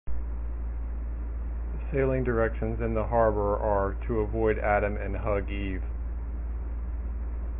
The sailing directions in the harbour are "to avoid Adam and hug Eve".